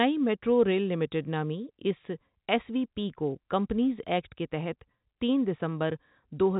metro rail limited' نامی اس S V P کو کمپنیز ایکٹ کے تحت تین دسمبر دو